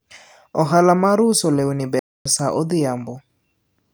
ohala mar uso lewni ber sa odhiambo